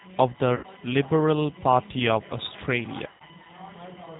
of the Liberal Party of Australia.